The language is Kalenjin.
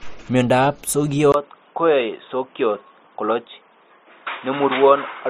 Miondap sokiot koyoe sokyot koloch nemurwon